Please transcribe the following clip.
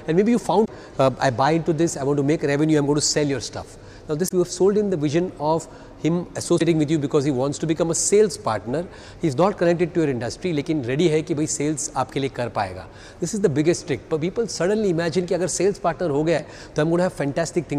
And maybe you found yup I buy into this I want to make revenue I am go to sell your stuff Now, this you have sold him the vision of him associating with you because he wants to become a sales partner, he is not connected to your industry, लेकिन ready है कि भाई sales आपके लिए कर पाएगा. This is the biggest trick. But people suddenly imagine कि अगर sales partner हो गया है, I'm going to have fantastic